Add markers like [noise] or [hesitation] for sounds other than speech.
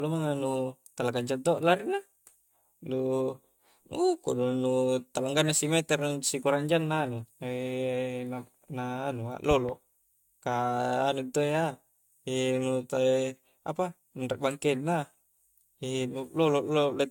kalomang a nu tala kancang todo larinna nu, ukkodong tala ganna simetere na sikurang jang a'lolok, ka anuntua ia, nuu [hesitation] apa anrek bangkenna, jari nu lolok lolok